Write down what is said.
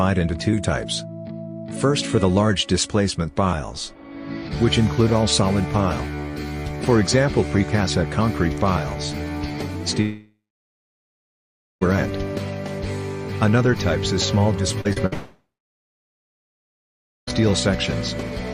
into two types. First for the large displacement piles, which include all solid pile. For example precast concrete piles. Steel lower end. Another types is small displacement steel sections,